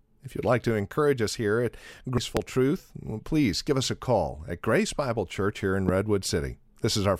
If you'd like to encourage us here at Graceful Truth, please give us a call at Grace Bible Church here in Redwood City. This is our